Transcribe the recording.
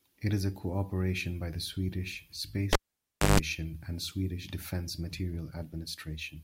It is a co-operation by the Swedish Space Corporation and Swedish Defence Materiel Administration.